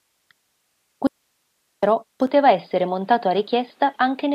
però, poteva essere montato a richiesta anche